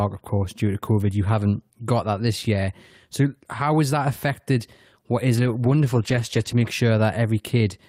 of course, due to COVID. You haven't got that this year. So, how has that affected what is a wonderful gesture to make sure that every kid